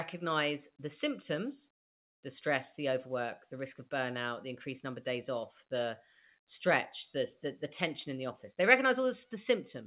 recognize the symptoms, the stress, the overwork, the risk of burnout, the increased number of days off, the stretch, the, the, the tension in the office. They recognize all this, the symptoms.